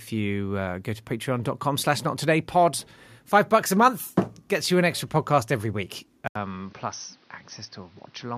if you uh, go to patreon.com slash not today pod. Five bucks a month gets you an extra podcast every week, um, plus access to watch along